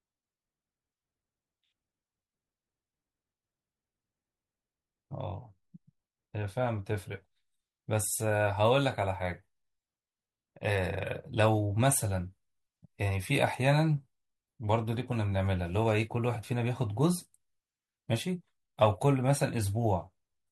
اه هي فعلا بتفرق بس آه، هقول لك على حاجه آه، لو مثلا يعني في احيانا برضو دي كنا بنعملها اللي هو ايه كل واحد فينا بياخد جزء ماشي او كل مثلا اسبوع